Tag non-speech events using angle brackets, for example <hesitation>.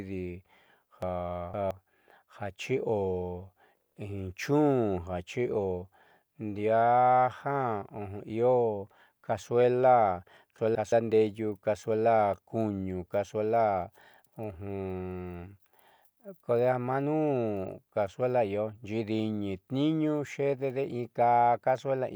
kidi ja chi'io chun ja chi'io ndiaa ja io cazuela cazuela ndeeyu cazuela kuño cazuela <hesitation> kodeja maá ñuun cazuela iio xiidiinni tniiñuu xeedede inkaa cazuela